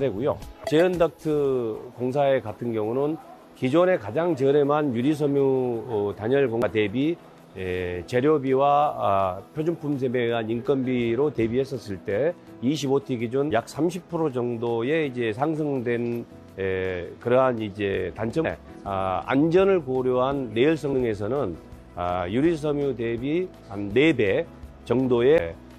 사례고요 제현덕트 공사의 같은 경우는 기존에 가장 저렴한 유리섬유 어, 단열 공사 대비 에, 예, 재료비와 아, 표준품세에 의한 인건비로 대비했었을 때 25티 기준 약 30% 정도의 이제 상승된 에, 예, 그러한 이제 단점은 아, 안전을 고려한 내열 성능에서는 아, 유리섬유 대비 한 네 배 정도의 예,